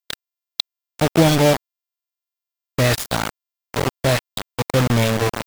Mokuongo pesa, yor pesa, nikod nengo